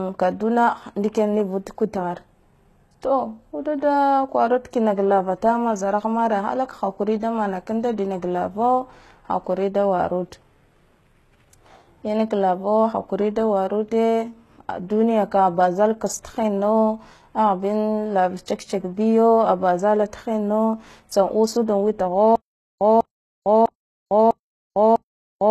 kaduna ndiken nuvud kwit hare, to uɗa da kwarud ka inaka lava dahmar zarah mare halak haquri da manakanda dinaka lavo hakuri da warud, inaka lava hakuri da warude a duniya kam bazala ka thimna ahbi n lava ka check-check biyo a bazala thinma tsa usuda witho shuwala